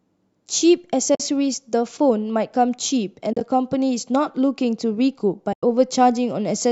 Cheap Accessories the phone might come cheap and the company is not looking to recoup by overcharging on